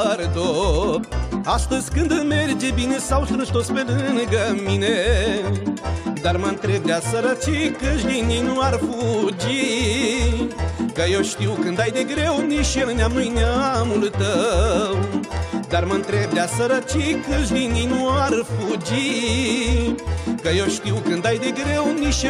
doi Astăzi când merge bine s-au strâns toți pe lângă mine Dar mă întrebea sărăcii că-și din ei nu ar fugi Că eu știu când ai de greu nici el ne-a mâine tău dar mă întreb de-a sărăcii câți linii nu ar fugi Că eu știu când ai de greu, nici el